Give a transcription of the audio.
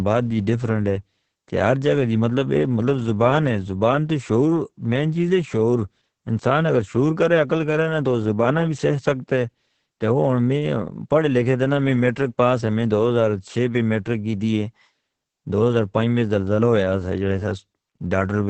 جی ڈیفرنٹ ہے، کہ ہر جگہ دی مطلب ہے زبان ہے، زبان تو شعور، میں چیز ہے شعور، انسان اگر شعور کرے عقل کرے نا تو زبانیں بھی سہ سکتے ہیں، تو وہ ہم پڑھ لکھے دنہ میں میٹرک پاس ہیں، میں دوہزار چھے بھی میٹرک کی دی ہیں، دوہزار پانچ میں زلزل ہویا تھا جوڑے ساتھ، ڈاٹر